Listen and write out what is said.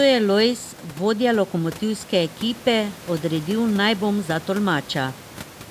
je Lojz, vodja lokomotivske ekipe, odredil, naj bom za tolmača.